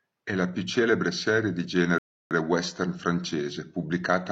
È la più celebre serie di genere western francese, pubblicata